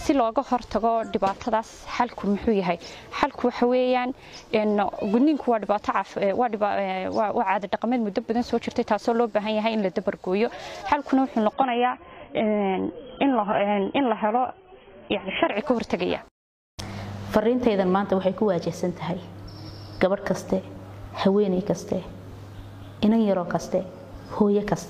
si looga hortago dhibaatadaas xalku muxuu yahay xalku waxa weeyaan gudniinku waa dhibaato waa caada dhaqameed muddo badan soo jirtay taasoo loo baahan yahay in la dabargooyo xalkuna wuxuu noqonayaa in la helo yani sharci ka hortagaya fariintaydan maanta waxay ku waajahsan tahay gabarh kaste haweeney kaste inan yaroo kaste hooyo kaste